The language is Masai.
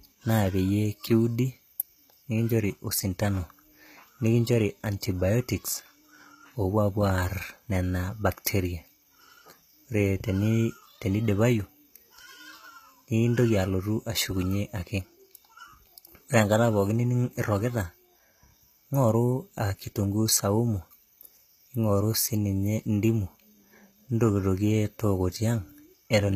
naa peyie kiudi , nikinchori osintano ,nikinchori anti biotics opuo apuo aar nena bacteria. Ore tenidipayu niintoki alotu ashukunyie ake ,ore enkata pooki nining irokita ingoru a kitunguu saumu, ingoru sininye ndimu ntokitokie tooko tiang eton